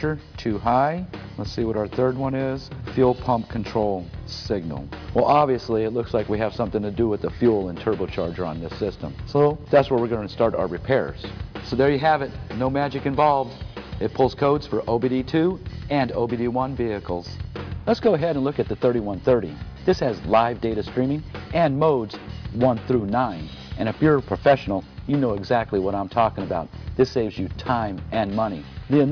too high. Let's see what our third one is, fuel pump control signal. Well, obviously, it looks like we have something to do with the fuel and turbocharger on this system. So that's where we're going to start our repairs. So there you have it, no magic involved. It pulls codes for OBD2 and OBD1 vehicles. Let's go ahead and look at the 3130. This has live data streaming and modes 1 through 9. And if you're a professional, you know exactly what I'm talking about. This saves you time and money. The